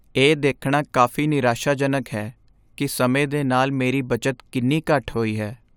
ਇਹ ਦੇਖਣਾ ਕਾਫ਼ੀ ਨਿਰਾਸ਼ਾਜਨਕ ਹੈ ਕਿ ਸਮੇਂ ਦੇ ਨਾਲ ਮੇਰੀ ਬਚਤ ਕਿੰਨੀ ਘੱਟ ਹੋਈ ਹੈ।